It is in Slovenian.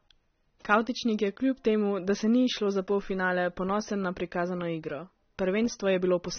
Kavtičnik je kljub temu, da se ni izšlo za polfinale, ponosen na prikazano igro: "Prvenstvo je bilo